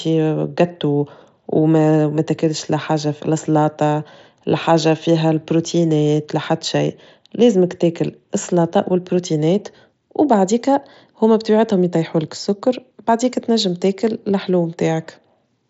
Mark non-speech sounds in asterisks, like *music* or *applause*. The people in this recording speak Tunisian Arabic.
انتي *hesitation* جاتو، وما وما تاكلش لا حاجة فيها سلاطة لا حاجة فيها البروتينات لا حتى شيء لازمك تاكل السلاطة والبروتينات، وبعديكا هوما بتوعتهم يطيحو لك السكر، بعديكا تنجم تاكل الحلو متاعك،